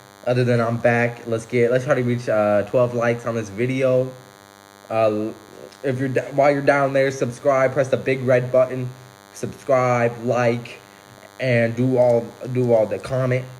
other than I'm back. Let's get, let's try to reach uh, 12 likes on this video. Uh, if you're, while you're down there, subscribe, press the big red button, subscribe, like, and do all, do all the comment.